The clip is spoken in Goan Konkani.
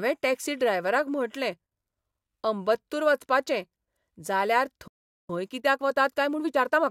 टॅक्सी ड्रायव्हराक म्हटलें, अंबत्तूर वचपाचें, जाल्यार थंय कित्याक वतात काय म्हूण विचारता